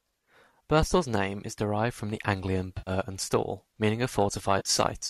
Birstall's name is derived from the Anglian "burh" and "stall" meaning a fortified site.